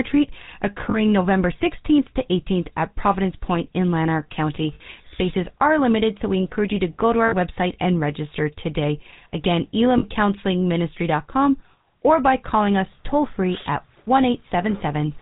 retreat occurring November 16th to 18th at Providence Point in Lanark County. Spaces are limited, so we encourage you to go to our website and register today. Again, elimcounselingministry.com or by calling us toll free at 1 877